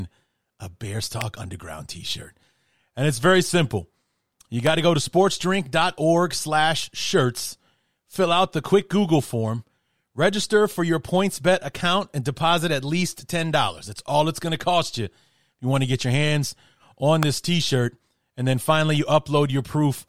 a Bears Talk Underground t shirt. And it's very simple. You got to go to sportsdrink.org slash shirts, fill out the quick Google form, register for your points bet account, and deposit at least $10. That's all it's going to cost you if you want to get your hands on this t shirt. And then finally, you upload your proof